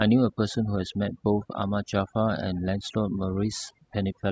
knew A Person Who has Met Both Ahmad Jaafar and Lancelot Maurice Pennefather